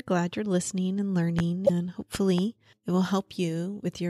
glad you're listening and learning, and hopefully it will help you with your